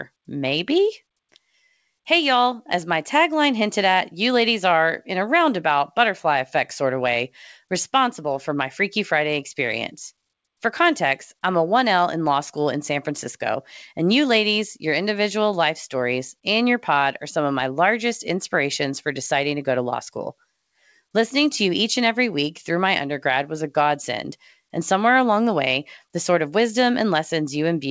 Maybe? Hey, y'all, as my tagline hinted at, you ladies are, in a roundabout, butterfly effect sort of way, responsible for my Freaky Friday experience. For context, I'm a 1L in law school in San Francisco, and you ladies, your individual life stories, and your pod are some of my largest inspirations for deciding to go to law school. Listening to you each and every week through my undergrad was a godsend, and somewhere along the way, the sort of wisdom and lessons you imbue,